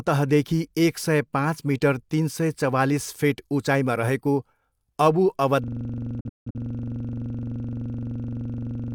सतहदेखि एक सय पाँच मिटर, तिन सय चवालिस फिट, उचाइमा रहेको अबु अवदा,